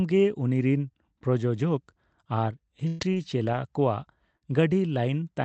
ᱜᱮ ᱩᱱᱤᱨᱮᱱ ᱯᱨᱚᱡᱳᱡᱚᱠ ᱟᱨ ᱦᱤᱥᱴᱤᱨᱤ ᱪᱮᱞᱟ ᱠᱚᱣᱟᱜ ᱜᱟᱹᱰᱤ ᱞᱟᱭᱤᱱ